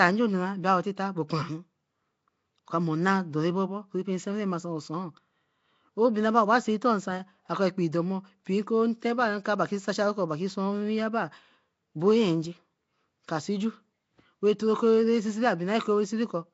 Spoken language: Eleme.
njo naraā bera ko tita bae okparanru, oka mor anai doru bobo oku nsewine masari osūun. Obinaba oba si otor nsan ka kor ekpee domuo. Piko teba aba ki toan wiwiyebaa boyenje kasiju kor